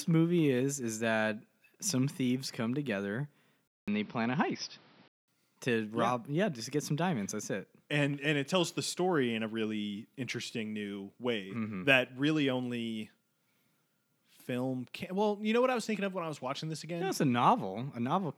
movie is is that some thieves come together and they plan a heist to rob. Yeah. yeah, just get some diamonds. That's it. And and it tells the story in a really interesting new way mm-hmm. that really only film can. Well, you know what I was thinking of when I was watching this again. That's a novel. A novel